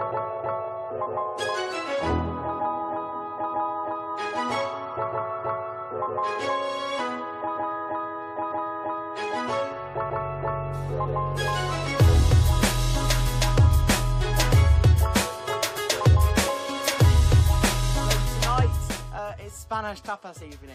Spanish tapas evening.